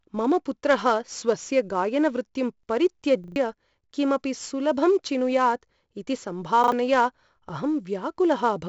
मम पुत्रः स्वस्य गायनवृत्तिं परित्यज्य किमपि सुलभं चिनुयात् इति सम्भावनया अहं व्याकुलः अभवम्।